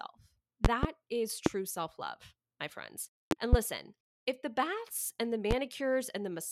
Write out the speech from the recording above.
yourself. That is true self love, my friends. And listen, if the baths and the manicures and the